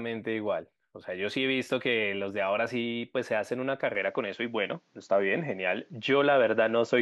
igual. O sea, yo sí he visto que los de ahora sí, pues se hacen una carrera con eso y bueno, está bien, genial. Yo la verdad no soy